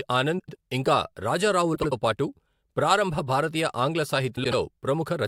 ఆనంద్ ఇంకా రాజా రావులతో పాటు ప్రారంభ భారతీయ ఆంగ్ల సాహిత్యంలో ప్రముఖ